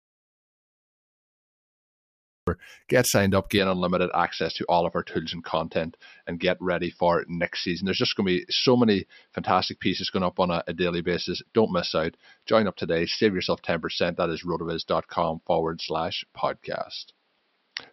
over, get signed up, gain unlimited access to all of our tools and content, and get ready for next season. There's just going to be so many fantastic pieces going up on a, a daily basis. Don't miss out. Join up today. Save yourself ten percent. That is rotoviz.com forward slash podcast.